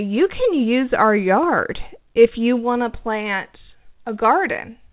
you can use our yard if you want to plant a garden.